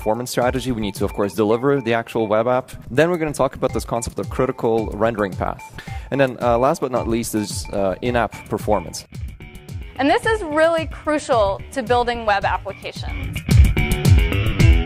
performance strategy. We need to, of course, deliver the actual web app. Then we're going to talk about this concept of critical rendering path. And then uh, last but not least is uh, in-app performance. And this is really crucial to building web applications.